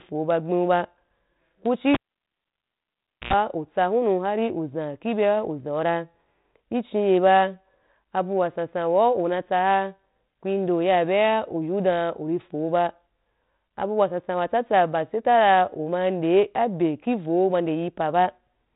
fo ba gbe ba. Ku chi wa utsa hu nu ari uzan ibye uzan ra. I chin ye ba, abu wasansan wa une tsa’a, ku nde ya bya uyu dan uri fo ba, abu wasansan watsatsa ba sai ta ra uma nde abe ki voo ma nde yin pa ba.